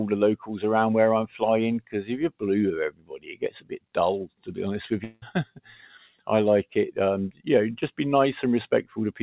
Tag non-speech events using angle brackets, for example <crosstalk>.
the locals around where I'm flying because if you're blue with everybody, it gets a bit dull, to be honest with <laughs> I like it, um, you know, just be nice and respectful to